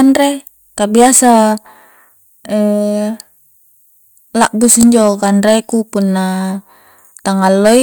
kanre ka biasa la'busu injo kanre ku punna tang alloi